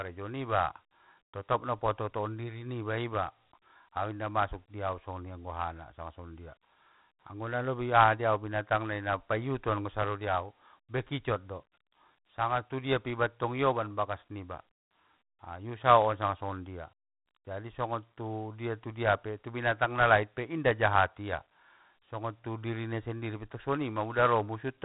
karejo niba! Totop na paoto oto on diri niba iba, au inda masuk diaui songon di ahana sanga songondia, anggo nalobi aha diau binatang nai paiuton anggo saro diau, bekicot do. Sanga tudia iba pe tong ioban bagas niba, iusaho on sanga songondia, jadi songon tudia- tudia pe, tu bianatang na lainpe inda jahat ia!, songon tu diri nia sendiri pe tong sonima mula ro musu